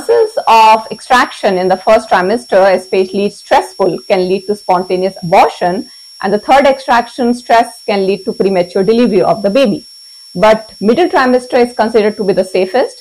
chances of extraction in the first trimester, especially stressful, can lead to spontaneous abortion. And the third extraction stress can lead to premature delivery of the baby. But middle trimester is considered to be the safest